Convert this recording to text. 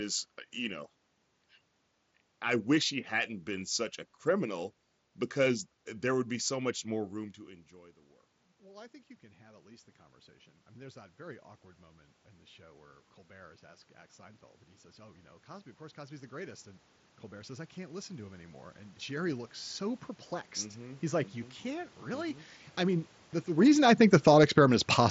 is, uh, you know, I wish he hadn't been such a criminal because there would be so much more room to enjoy the work. Well, I think you can have at least the conversation. I mean, there's that very awkward moment in the show where Colbert is asked, asked Seinfeld, and he says, "Oh, you know, Cosby. Of course, Cosby's the greatest." And Colbert says, I can't listen to him anymore. And Jerry looks so perplexed. Mm-hmm, He's like, mm-hmm, You can't really? Mm-hmm. I mean, the, reason I think the thought experiment is